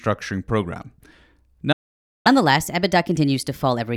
restructuring program. Nonetheless, EBITDA continues to fall every